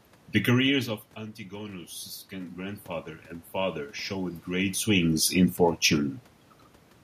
The careers of Antigonus's grandfather and father showed great swings in fortune.